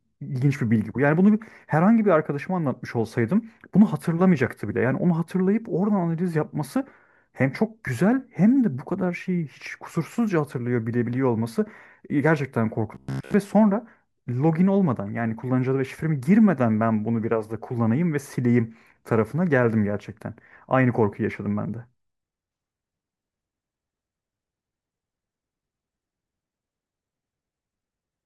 ilginç bir bilgi bu. Yani bunu bir, herhangi bir arkadaşıma anlatmış olsaydım bunu hatırlamayacaktı bile. Yani onu hatırlayıp oradan analiz yapması hem çok güzel hem de bu kadar şeyi hiç kusursuzca hatırlıyor, bilebiliyor olması e, gerçekten korkutmuştu. Ve sonra login olmadan yani kullanıcı adı ve şifremi girmeden ben bunu biraz da kullanayım ve sileyim tarafına geldim gerçekten. Aynı korkuyu yaşadım ben de.